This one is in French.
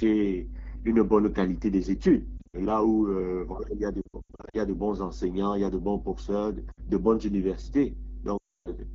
chercher une bonne qualité des études. Là où euh, voilà, il y a de, bo- voilà, il y a de bons enseignants, il y a de bons professeurs, de, de bonnes universités. Donc, euh,